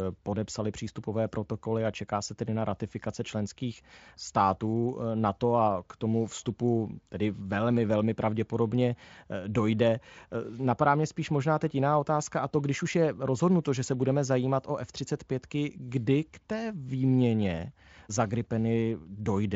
podepsali přístupové protokoly a čeká se tedy na ratifikace členských států eh, na to a k tomu vstupu tedy velmi, velmi pravděpodobně dojde. Napadá mě spíš možná teď jiná otázka a to, když už je rozhodnuto, že se budeme zajímat o F-35, kdy k té výjimce výměně za gripeny dojde